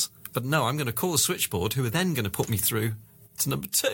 but no, I'm going to call a switchboard who are then going to put me through to number two.